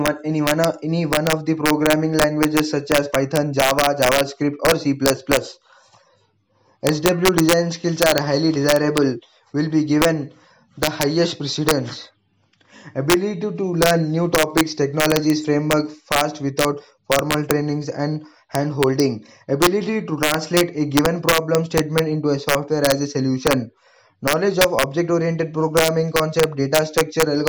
any one of the programming languages such as Python, Java, JavaScript or C++. SW design skills are highly desirable, will be given the highest precedence. Ability to learn new topics, technologies, framework fast without formal trainings and hand holding. Ability to translate a given problem statement into a software as a solution. Knowledge of object-oriented programming concept, data structure,